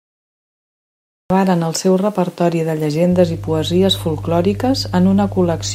gravaren el seu repertori de llegendes i poesies folklòriques en una col·lecció